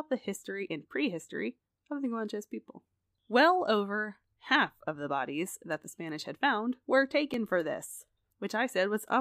the history and prehistory of the Guanches people. Well over half of the bodies that the Spanish had found were taken for this, which I said was